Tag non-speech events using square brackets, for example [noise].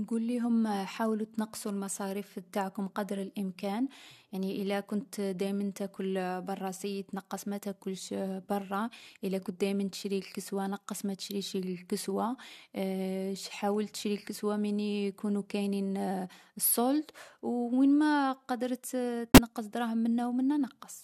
نقوليهم حاولو تنقصو المصاريف نتاعكم قدر الإمكان. يعني، إلا كنت دايما تاكل برا سيي تنقّص ما تاكلش [hesitation] برا. إلا كنت دايما تشري الكسوة نقّص ما تشريش الكسوة. [hesitation] شـ حاول تشري الكسوة من يـ يكونو كاينين [hesitation] صولد. او وين ما قدرت [hesitation] تنقّص دراهم منا و منا نقّص.